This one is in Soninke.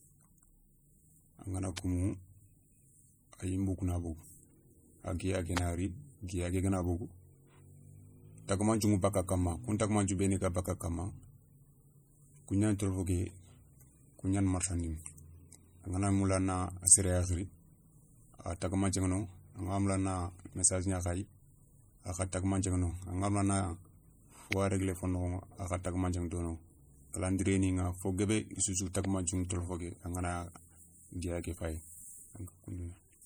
angana koumou, a yinbou kouna bogou. a guiya ké na ri, guiya ké gana bogou, tagoumanthiou ηa bakka kamma, kou ntagoumanthiou bénou ga bakka kamma, kou gnaani télfo ké, kou gnana marssandini. Angana gna moula a na séré ya khiri, a tagoumanthié ηa no, anga moula a na messazi gna khayi a kha tagoumanthié ηa noηa. Anga moula a na fowa réglé fonokhoηa a kha tagoumanthié ηa donoηa. Calendrier ni ηa fo guébé, issoussou tagoumanthiou ηa télfoké, angana guiya ké fayi donko koundougnani.